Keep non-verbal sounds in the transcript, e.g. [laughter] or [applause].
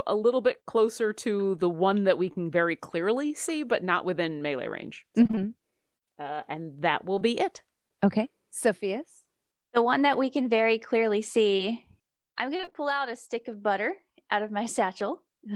a little bit closer to the one that we can very clearly see but not within melee range so, mm-hmm. uh, and that will be it okay sophia's the one that we can very clearly see I'm going to pull out a stick of butter out of my [laughs] satchel.